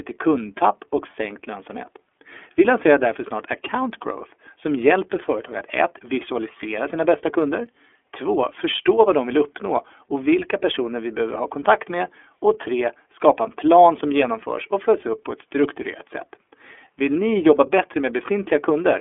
till kundtapp och sänkt lönsamhet. Vi lanserar därför snart Account Growth som hjälper företag att 1. Visualisera sina bästa kunder 2. Förstå vad de vill uppnå och vilka personer vi behöver ha kontakt med och 3. Skapa en plan som genomförs och följs upp på ett strukturerat sätt. Vill ni jobba bättre med befintliga kunder?